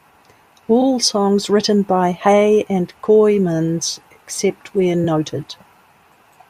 All songs written by Hay and Kooymans except where noted.